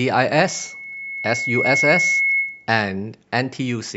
D I S S U S S and N T U C